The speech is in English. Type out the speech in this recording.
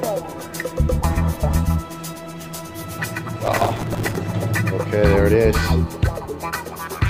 Oh. Okay, there it is.